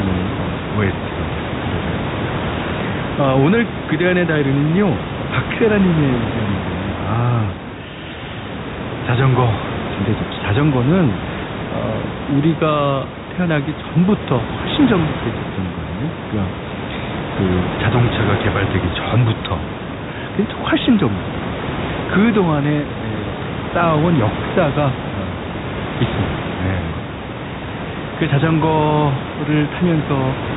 OST 어, 가운데서 들려드렸습니다. 아, 오늘 그대 안의 다이어리는요 어, 박세라님의 얘기였는데아 자전거 진짜 좋죠. 자전거는 어, 우리가 태어나기 전부터 훨씬 전부터 있었던 거 아니에요? 그러니까 그 자동차가 개발되기 전부터 어, 그러니까 훨씬 전부터 예. 그 동안에 쌓아온 역사가 어, 있습니다. 예. 그 자전거를 타면서